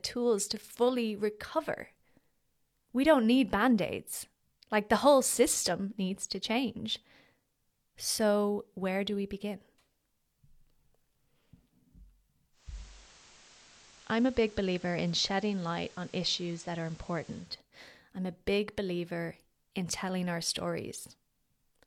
tools to fully recover? We don't need band aids. Like the whole system needs to change. So, where do we begin? I'm a big believer in shedding light on issues that are important. I'm a big believer in telling our stories.